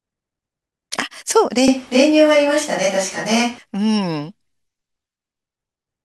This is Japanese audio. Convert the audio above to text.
そう、れ、練乳もありましたね。確かね。うん。